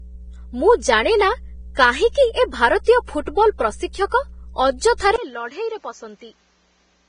ମୁଁ ଜାଣେ ନା କାହିଁକି ଏ ଭାରତୀୟ ଫୁଟବଲ ପ୍ରଶିକ୍ଷକ ଅଯଥାରେ ଲଢ଼େଇରେ ପଶନ୍ତି।